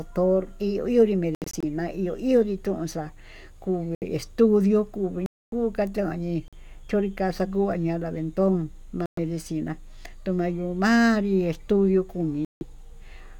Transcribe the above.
ivotorki iho iho hí medicina, ihó ihó nitonxá kuuve estudío kuvee kuu kantoí chonrikaxa kakuu vayán veen, ndón ña'a medicina kuña'a yon ma'á hi estudió kuni